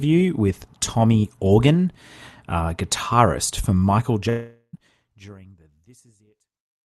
interview with Tommy Organ, uh, guitarist for Michael during the This Is It